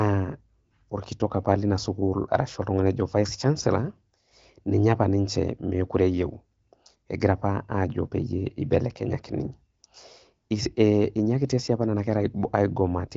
orkitok apa lina sukul ashu Vice chancellor ninye apa ninche mekute eyieu, egira apa nche peibelekenyakini, inyiakitaboshi nona kera aigoma